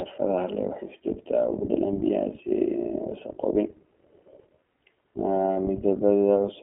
xirfadda leh waxay si joogto ah u beddelaan biyahaas si aysan u wasakhoobin midabbada cusub